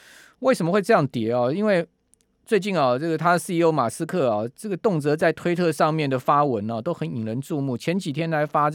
为什么会这样跌哦？因为最近啊，这个他 CEO 马斯克啊，这个动辄在推特上面的发文呢，都很引人注目。前几天来发